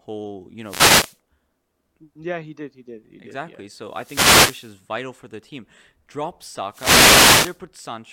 whole you know build up. Yeah, he did. He did. He exactly. Did, yeah. So I think Grealish is vital for the team. Drop Saka. Either put Sancho,